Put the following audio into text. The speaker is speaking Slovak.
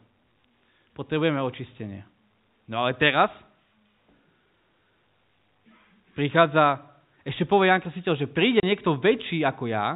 Potrebujeme očistenie. No ale teraz prichádza, ešte povie Jan Krasiteľ, že príde niekto väčší ako ja,